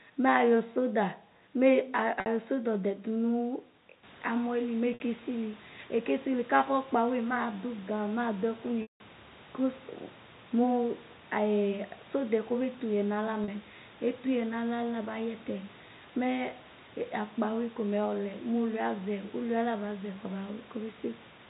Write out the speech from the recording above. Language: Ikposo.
mayɔ soda me aɔ ayɔ soda dedɛ nuu amɔɛli meke sili. Ekeskli kafɔ kpawui madu gao maduɛ kuni kuss muu aee sodɛ kobetuyɛ nala mɛ. Etuye nala alabayɛ kɛ. Mɛɛ ɛakpawui komɛ ayɔlɛ muluia aʒɛ uliaa labaʒɔ kobaa kobe setu.